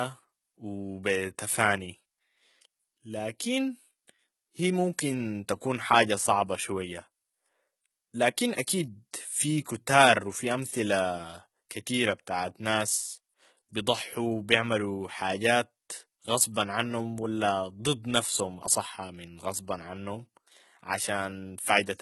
و بي تفاني، لكن هي ممكن تكون حاجة صعبة شويةأ لكن أكيد في كتار و في أمثلة كتيرة بتاعت ناس بضحوا و بيعملوا حاجات غصبا عنهم ولا ضد نفسهم أصح من غصبا عنهم عشان فايدة